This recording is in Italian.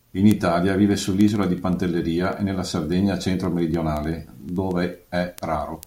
In Italia vive sull'isola di Pantelleria e nella Sardegna centro-meridionale, dove è raro.